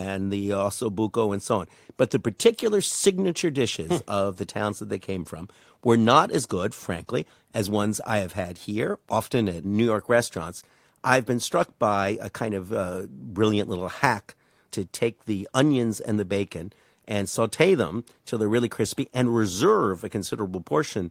and the uh, ossobuco and so on. But the particular signature dishes hmm. of the towns that they came from were not as good, frankly, as ones I have had here, often at New York restaurants. I've been struck by a kind of uh, brilliant little hack to take the onions and the bacon and saute them till they're really crispy and reserve a considerable portion